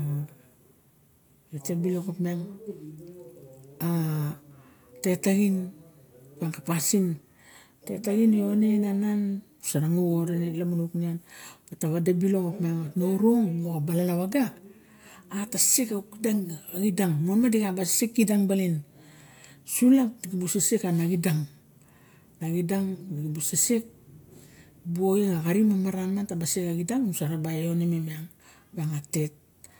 wite bilek opiang a tet taxen opiang a tnorong moxa balana waga a ta sek kauk teng kauk kidang mnma dixa ba sek kidang baling swap di buk sesek ane xidang na xidang dibuk sesk dibuk oing auk kari xari maran elubusa sek a xidang use rabu ione tet